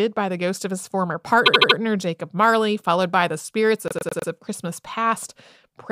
by the ghost of his former partner, Jacob Marley, followed by the spirits of Christmas past,